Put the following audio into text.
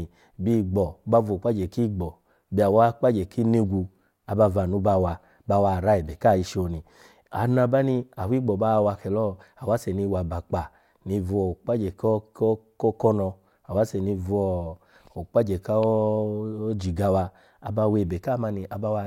byi iggo ba vo okpagye ki igbo, bya akpagye ki inigwu aba vanu bawa bawa ra ebe ka ishi oni, ana bani awi igbo ba wa kelo awase ni wa abakpa ni vo okpogye ko o jigawa aba webe ka mani aba wa